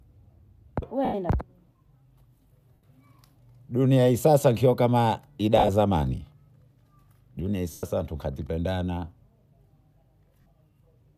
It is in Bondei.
dunia ya hii sasa ikiwa kama ile yazamani dunia ya hii sasa hatupandana